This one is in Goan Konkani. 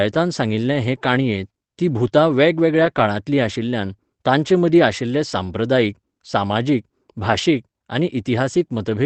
तिरायतान सांगिल्ले हे का्णयेंत, हीं भुतां वेगवेगळ्या काळांतलीं आशिल्ल्यान, तांचेमदीं आशिल्ले सांप्रदायीक, समाजीक, भाशीक, आनी इतिहासीक मतभेद